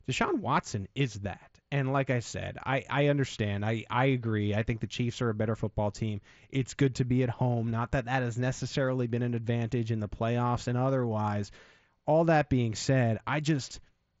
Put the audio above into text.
Deshaun Watson is that. And like I said, I, I understand. I, I agree. I think the Chiefs are a better football team. It's good to be at home. Not that that has necessarily been an advantage in the playoffs and otherwise all that being said, I just